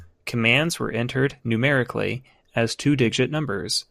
Commands were entered numerically, as two-digit numbers: